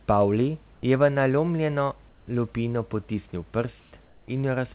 Pavli je v nalomljeno lupino potisnil prst in jo